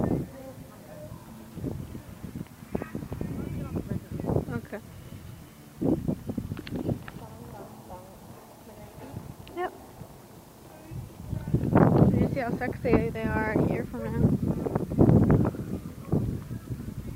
Okay. Yep. So you see how sexy they are a year from now.